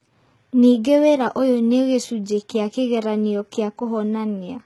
Ningĩ wĩra ũyũ nĩ gĩcunjĩ kĩa kĩgeranio kĩa kũhonania.